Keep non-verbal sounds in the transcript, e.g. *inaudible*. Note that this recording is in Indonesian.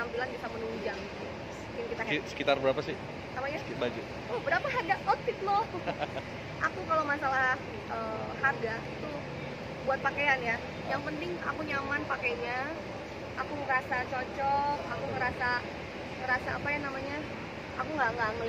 penampilan bisa menunjang. Mungkin kita happy. Sekitar berapa sih? namanya Sekitar baju. Oh, berapa harga outfit lo? *laughs* aku kalau masalah uh, harga itu buat pakaian ya. Yang penting aku nyaman pakainya, aku ngerasa cocok, aku ngerasa ngerasa apa ya namanya? Aku nggak nggak